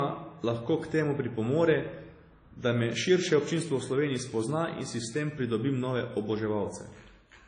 lahko k temu pripomore, da me širše občinstvo v Sloveniji spozna in si s tem pridobim nove oboževalce.